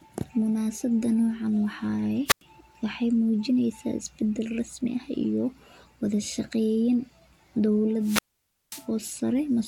cidaanka wada shaqeen dowlada sare